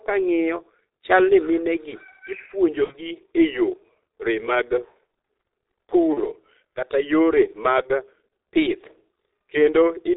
ka ang'iyo chal ni mine gi ipuonjo gi e yore mag puro kata yore mag pith. Kendo